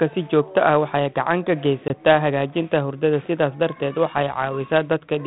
si joogto ah waxay gacan ka geysataa hagaajinta hurdada, sidaas darteed waxay caawisaa dadka